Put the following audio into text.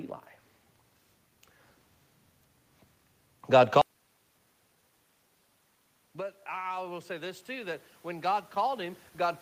Eli. God called But I will say this too that when God called him, God